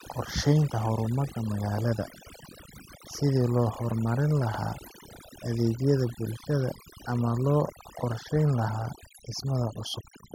qorsheynta horumarka magaalada, sidii loo horumarin lahaa adeegyada bulshada, ama loo qorsheyn lahaa dhismaha cusub.